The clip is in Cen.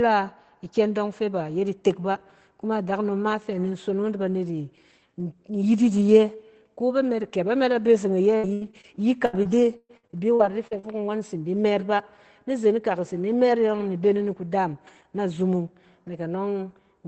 tsira ikyɛng dↄng fɛ ba iyet itek ba kuma adakunom ma fɛ nin sonong yit banet i-in yit yit iyɛ, ko ba mɛt-kɛ ba mada beseng iyɛ ayi, yikap ide. Ibi wat ifɛ fok ngↄn tsin di mɛt ba, nizen ikak itsin di mɛt e yↄng ni ibenen kudaam na zumung. Nek anↄng,